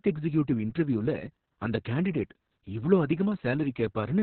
executive இன்டர்வியூல அந்த candidate இவ்ளோ அதிகமா சேலரி கேப்பாருன்னு